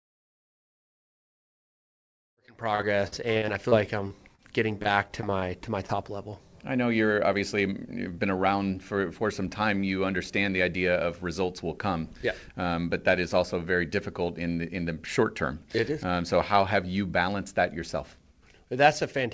since I've come back, I've I've been a work in progress, and I feel like I'm getting back to my to my top level. I know you're obviously you've been around for, for some time. You understand the idea of results will come. Yeah. Um, but that is also very difficult in the in the short term. It is. Um, so how have you balanced that yourself? That's a